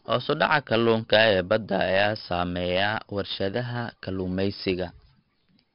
Hoos u dhaca kalluunka ee badda ayaa saameeya warshadaha kalluumeysiga.